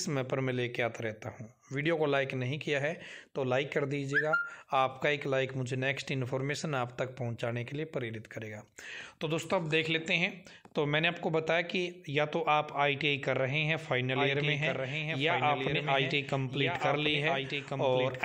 समय पर मैं लेके आता रहता हूँ वीडियो को लाइक नहीं किया है तो लाइक कर दीजिएगा आपका एक लाइक मुझे नेक्स्ट इन्फॉर्मेशन आप तक पहुँचाने के लिए प्रेरित करेगा तो दोस्तों आप देख लेते हैं तो मैंने आपको बताया कि या तो आप आईटीआई कर रहे हैं फाइनल ईयर में हैं या आपने आईटीआई कंप्लीट कर ली है और